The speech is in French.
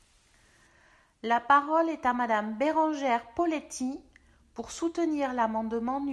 La parole est à Madame Bérengère Poletti, pour soutenir l’amendement